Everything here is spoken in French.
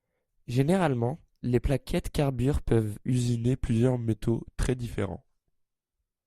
Généralement, les plaquettes carbure peuvent usiner plusieurs métaux très différents.